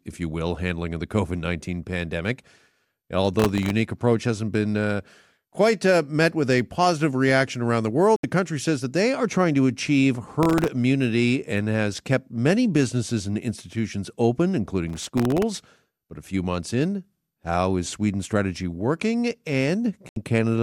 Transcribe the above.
if you will, handling of the COVID 19 pandemic. Although the unique approach hasn't been uh, quite uh, met with a positive reaction around the world, the country says that they are trying to achieve herd immunity and has kept many businesses and institutions open, including schools. But a few months in, how is Sweden's strategy working and can Canada